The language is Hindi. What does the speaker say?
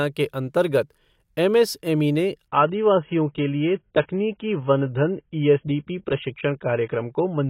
के अंतर्गत एमएसएमई ने आदिवासियों के लिए तकनीकी वनधन ईएसडीपी प्रशिक्षण कार्यक्रम को